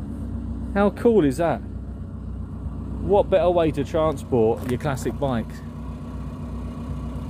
How cool is that? What better way to transport your classic bike?